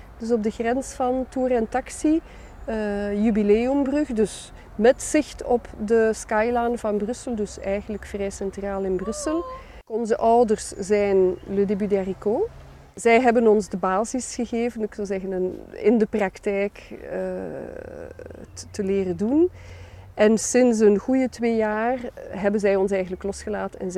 Dus op de grens van Tour en Taxi, uh, Jubileumbrug. Dus met zicht op de skyline van Brussel, dus eigenlijk vrij centraal in Brussel. Onze ouders zijn Le Début d'Haricot. Zij hebben ons de basis gegeven, ik zou zeggen, in de praktijk eh, te leren doen. En sinds een goede twee jaar hebben zij ons eigenlijk losgelaten en